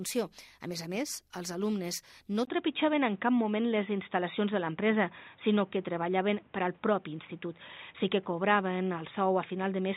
funció. A més a més, els alumnes no trepitjaven en cap moment les instal·lacions de l'empresa, sinó que treballaven per al propi institut. Sí que cobraven el sou a final de mes